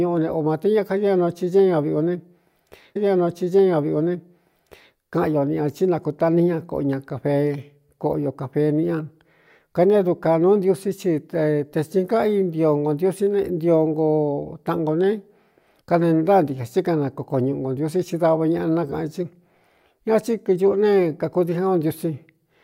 ne o mate ña kadio nuo tsi ñeé ña viꞌi ō ne kaꞌan ño niꞌi ñā tsí nakuta ní ña koꞌo ña kafee koꞌo io kafee niꞌi ña kani édu ka nuú ntiusí ti te te tsin ká í ntio ngo ntiusí ne ntio noo taꞌan kō ne kane ntáa ntikā tsí kan nakoko ñuꞌu nkō ntiusí ti dava ñaꞌa ne nákāꞌan tsí ñaa ti kɨñuꞌu ne kakudijan on ntiusí